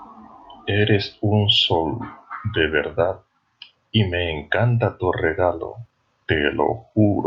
eres un sol, de verdad , y me encanta tu regalo , te lo juro